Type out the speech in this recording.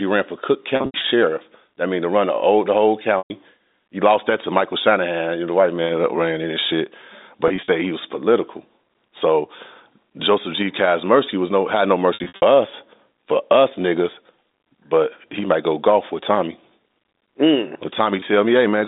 He ran for Cook County Sheriff. That means to run the old the whole county. He lost that to Michael Sheahan, you know, the white man that ran in and shit. But he stayed. He was political. So Joseph G. Kazmierski mercy was no had no mercy for us, for us niggas. But he might go golf with Tommy. Mm. But Tommy tell me, hey man,